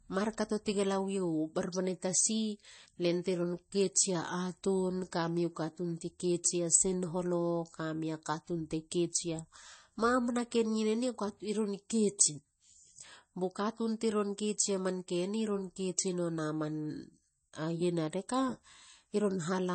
Markato ti galawiu barebani tasi. len tiron ketsia atun ka mia mamana marken iena ti ron kets tuniyi. U katun teron ketsia man iena reka i hala